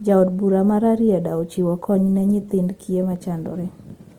Ja od bura ma rarieda ochiwo kony ne nyithind kiye machandore